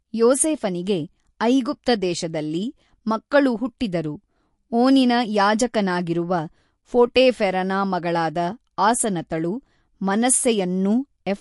ಯೋಸೇಫನಿಗೆ ಐಗುಪ್ತ ದೇಶದಲ್ಲಿ ಮಕ್ಕಳು ಹುಟ್ಟಿದರು ಓನಿನ ಯಾಜಕನಾಗಿರುವ ಪೋಟೀಫೆರನ ಮಗಳಾದ ಆಸನತಳು ಮನಸ್ಸೆಯನ್ನೂ